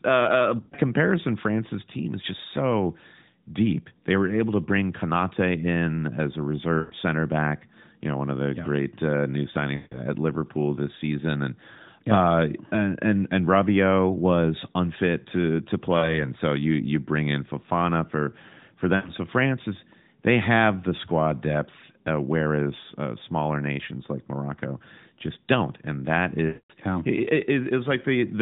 uh, uh, by comparison, France's team is just so deep. They were able to bring Konaté in as a reserve center back. You know, one of the yeah. great uh, new signings at, Liverpool this season, and. Yeah. Uh, and and and Rabiot was unfit to to play, and so you you bring in Fofana for for them. So France is they have the squad depth uh, whereas uh, smaller nations like Morocco just don't. And that is, yeah. it, it, it, was like the,